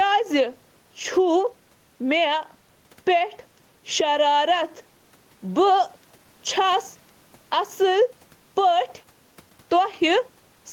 کیٛازِ چُھو شرارت؟ بہٕ چُھس ژےٚ